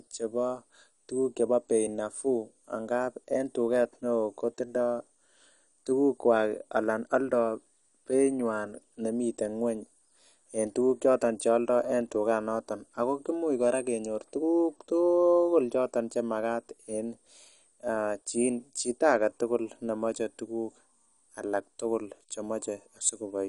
chepoo bei nafuu angap en tuget ne oo kotindoo tukukwak alan aldo bei nywan nemiten ngweny en tukuk choton chealdo en tuganaton ako kimuch kora kenyor tukuk tuugul choton chemakat en chito agetugul alak tugul chemoche sikoboisien.